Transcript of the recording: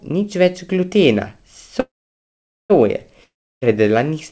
nič več glutena, soje predelanih